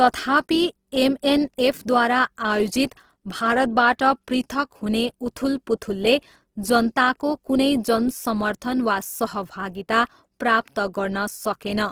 तथापि, एमएनएफद्वारा आयोजित भारतबाट पृथक हुने उथलपुथलले जनताको कुनै जनसमर्थन वा सहभागिता प्राप्त गर्न सकेन।